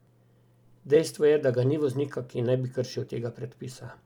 Dejstvo je, da ga ni voznika, ki ne bi kršil tega predpisa.